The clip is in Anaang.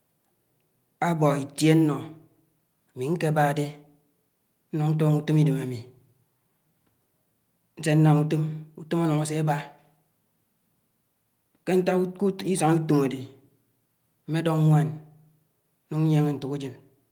abo itie añño ami ñkebade ñung ñtoñgo utom idem ami nde ñam utom, utom anung ásè aba. Ki isañg utom ádè, mmeri ñwam nuñg nyieñge ñtok ajeñ